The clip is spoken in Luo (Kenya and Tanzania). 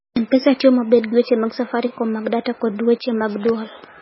M-Pesa tiyo maber gi weche mag Safaricom mag data kod weche mag dwol.